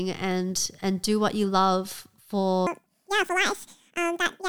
and and do what you love for yeah for life um, that yeah